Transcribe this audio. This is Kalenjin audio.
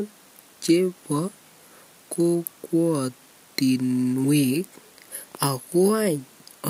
chebo kokwotinwek ak ko